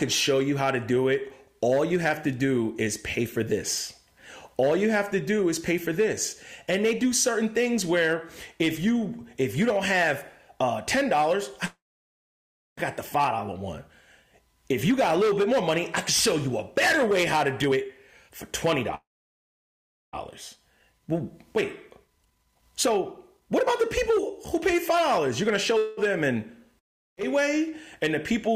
could show you how to do it. All you have to do is pay for this. All you have to do is pay for this. And they do certain things where if you if you don't have uh, $10, I got the $5 one. If you got a little bit more money, I can show you a better way how to do it for $20. Well, wait. So, what about the people who pay $5? You're going to show them and way, and the people